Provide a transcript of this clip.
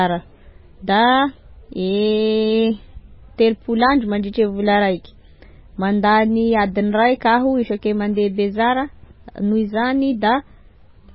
da e telopolo andro mandritry e vola raiky, mandany adiny raika aho isake mandeha bezara, noho izany da